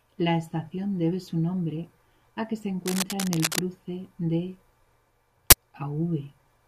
La estación debe su nombre a que se encuentra en el cruce de "Av.